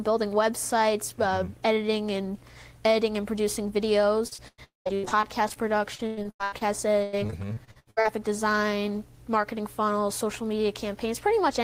building websites, mm -hmm. editing and editing and producing videos. do podcast production, podcast editing, mm -hmm. graphic design, marketing funnels, social media campaigns, pretty much